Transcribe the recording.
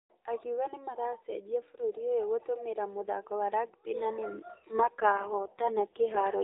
Akĩuga nĩmaracenjia bũrũri ũyũ gũtũmĩra mũthako wa rugby na nĩmakahotana kĩharo-inĩ